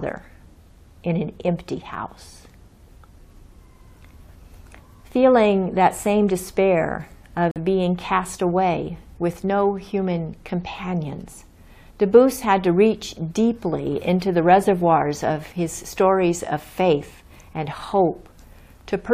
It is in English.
in an empty house. Feeling that same despair of being cast away with no human companions, Dubus had to reach deeply into the reservoirs of his stories of faith and hope to